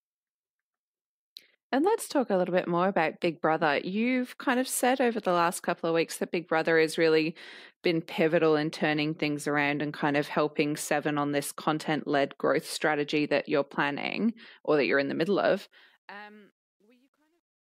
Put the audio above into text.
and let's talk a little bit more about Big Brother. You've kind of said over the last couple of weeks that Big Brother has really been pivotal in turning things around and kind of helping Seven on this content led growth strategy that you're planning or that you're in the middle of. Um, were you kind of